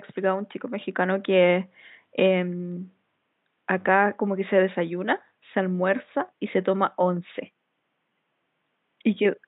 explicaba a un chico mexicano que em, acá como que se desayuna, se almuerza y se toma once. Y, que,